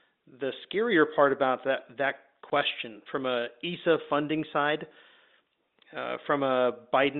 the scarier part about that that question from a ESA funding side, uh, from a Biden